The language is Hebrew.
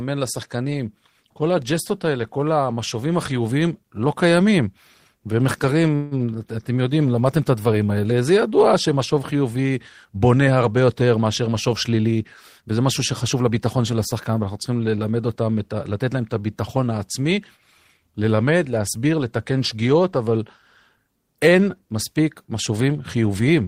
לשחקנים. כל הג'סטות האלה, כל המשובים החיוביים לא קיימים. ומחקרים, אתם יודעים, למדתם את הדברים האלה, זה ידוע שמשוב חיובי בונה הרבה יותר מאשר משוב שלילי, וזה משהו שחשוב לביטחון של השחקן, ואנחנו צריכים ללמד אותם, ה, לתת להם את הביטחון העצמי, ללמד, להסביר, לתקן שגיאות, אבל אין מספיק משובים חיוביים.